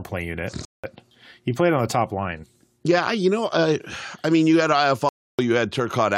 play unit, but he played on the top line. Yeah, you know, I, uh, I mean, you had Iafallo, you had Turcotte